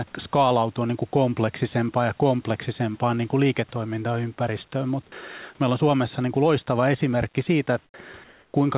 skaalautua niin kuin kompleksisempaan ja kompleksisempaan niin kuin liiketoimintaympäristöön, mutta meillä on Suomessa niin kuin loistava esimerkki siitä, että kuinka